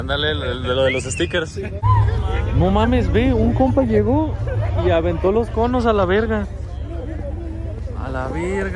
Ándale, de lo de los stickers. No mames, ve, un compa llegó y aventó los conos a la verga. A la verga.